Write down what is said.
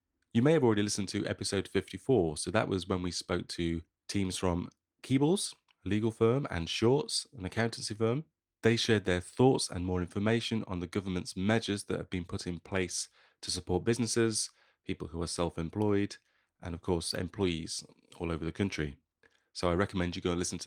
You may have already listened to episode 54, so that was when we spoke to teams from Keebles, a legal firm, and Shorts, an accountancy firm. They shared their thoughts and more information on the government's measures that have been put in place to support businesses, people who are self employed, and of course, employees all over the country. So I recommend you go and listen to